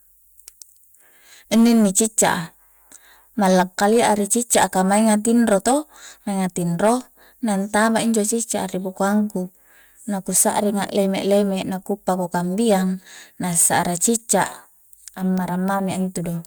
inni-inni cicca a malla kaia a ri cicca a ka maing a tinro to mainga tinro na antama injo cicca a ri bokoang ku na ku sa'ring a'leme-leme na ku uppa ku kambiang na sa'ra cicca ammarang mami a intu do